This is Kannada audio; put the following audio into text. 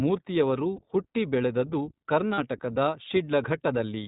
ಮೂರ್ತಿಯವರು ಹುಟ್ಟಿ ಬೆಳೆದದ್ದು ಕರ್ನಾಟಕದ ಶಿಡ್ಲಘಟ್ಟದಲ್ಲಿ.